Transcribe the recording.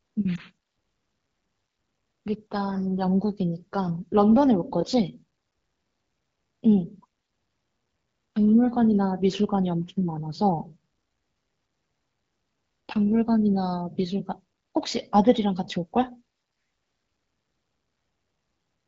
음. 일단 영국이니까 런던에 올 거지? 응. 박물관이나 미술관이 엄청 많아서 박물관이나 미술관 혹시 아들이랑 같이 올 거야?